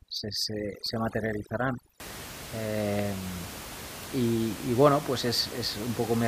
se, materializarán. Em, y, bueno, pues es, un poco mi